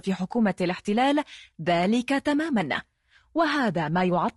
في حكومه الاحتلال ذلك تماما وهذا ما يعطل